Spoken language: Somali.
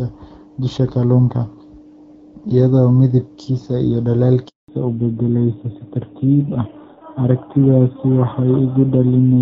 dusha kalluunka, iyadoo midabkiisa iyo dhalaalkiisa u beddelaysa si tartiib ah. Aragtidaasi waxay igu dhalinaysaa